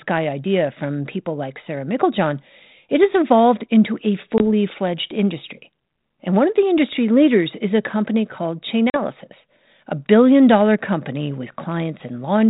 sky idea from people like Sarah Meiklejohn, it has evolved into a fully fledged industry. And one of the industry leaders is a company called Chainalysis, a billion dollar company with clients in law